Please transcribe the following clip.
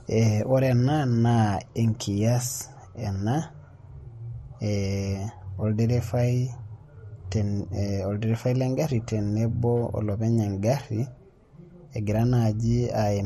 Eeh ore ena naa enkias ena eeh olderefai ee olderefai lengarri tenebo olopeny engarri egira naji